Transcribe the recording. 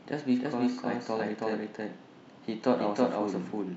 just because I tolerated he thought I was A fool